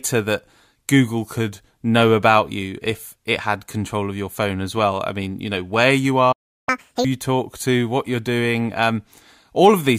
that Google could know about you if it had control of your phone as well. I mean, you know, where you are, who you talk to, what you're doing. Um, all of these